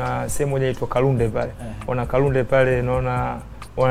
kuna sehemu moja inaitwa Kalunde pale eh. Wana Kalunde pale naona